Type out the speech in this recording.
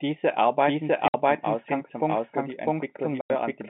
Diese Arbeiten sind zum Ausgangspunkt für die Entwicklung neuer